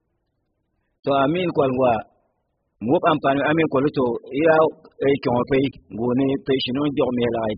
Toh amin kwalgwa, mi wop ampani mi amin kwalu toh iya kyongha pei gu ni pei shirung gyok me laggha